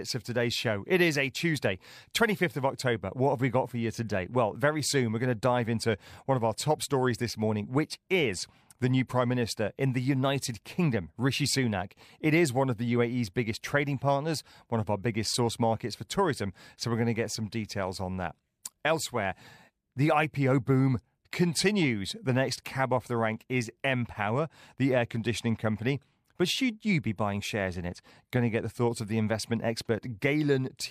bits of today's show. It is a Tuesday, 25th of October. What have we got for you today? Well, very soon we're going to dive into one of our top stories this morning, which is the new Prime Minister in the United Kingdom, Rishi Sunak. It is one of the UAE's biggest trading partners, one of our biggest source markets for tourism, so we're going to get some details on that. Elsewhere, the IPO boom continues. The next cab off the rank is Empower, the air conditioning company. But should you be buying shares in it? Going to get the thoughts of the investment expert Galen T.